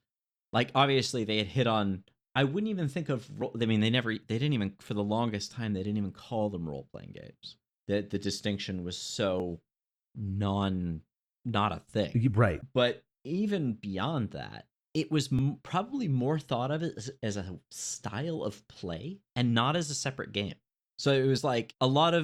like obviously they had hit on I wouldn't even think of role. I mean, they never, they didn't even for the longest time, they didn't even call them role playing games. That the distinction was so non, not a thing, right? But even beyond that, it was m- probably more thought of as, as a style of play and not as a separate game. So it was like a lot